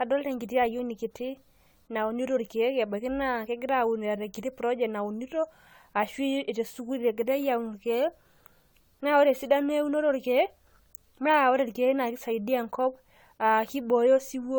adolita enkiti ayieni kiti naunito irkiek embaki na kegira aun eeta enkiti project naasita arashu tesukul egirai aun irkiek, na ore esidano eunoto orkiek naa ore irkiek na keisaidia enkop aah kiboyo osiwuo